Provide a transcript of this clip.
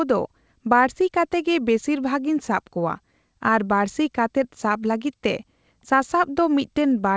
ᱫᱚ ᱵᱟᱹᱲᱥᱤ ᱠᱟᱛᱮ ᱜᱮ ᱵᱮᱥᱤᱨ ᱵᱷᱟᱜᱽ ᱤᱧ ᱥᱟᱵ ᱠᱚᱣᱟ ᱾ᱟᱨ ᱵᱟᱹᱲᱥᱤ ᱠᱟᱛᱮᱫ ᱥᱟᱵ ᱞᱟᱜᱤᱫ ᱛᱮ ᱥᱟᱥᱟᱵ ᱫᱚ ᱢᱤᱫᱴᱮᱱ